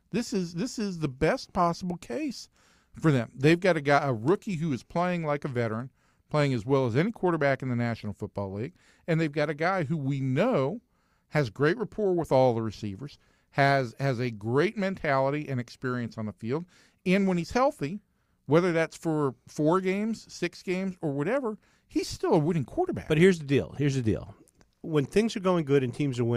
This is this is the best possible case for them. They've got a guy, a rookie who is playing like a veteran, playing as well as any quarterback in the National Football League, and they've got a guy who we know has great rapport with all the receivers, has has a great mentality and experience on the field, and when he's healthy, whether that's for four games, six games, or whatever, he's still a winning quarterback. But here's the deal. Here's the deal. When things are going good and teams are